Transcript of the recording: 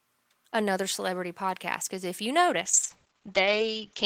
another celebrity podcast because if you notice, they